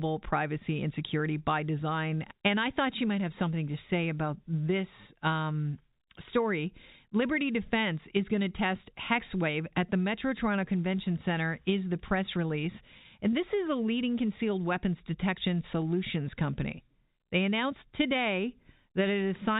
privacy and security by design. And I thought she might have something to say about this um, story. Liberty Defense is going to test HexWave at the Metro Toronto Convention Center, is the press release. And this is a leading concealed weapons detection solutions company. They announced today that it has signed